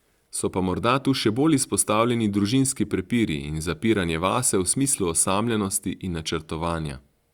So pa morda tu še bolj izpostavljeni družinski prepiri in zapiranje vase v smislu osamljenosti in načrtovanja.